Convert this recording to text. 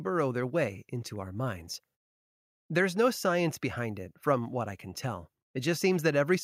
burrow their way into our minds. There's no science behind it, from what I can tell. It just seems that every